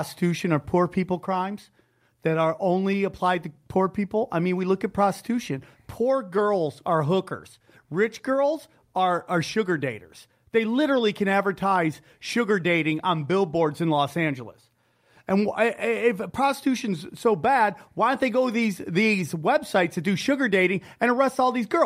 prostitution are poor people crimes that are only applied to poor people. I mean, we look at prostitution. Poor girls are hookers. Rich girls are, are sugar daters. They literally can advertise sugar dating on billboards in Los Angeles. And if prostitution's so bad, why don't they go these these websites that do sugar dating and arrest all these girls?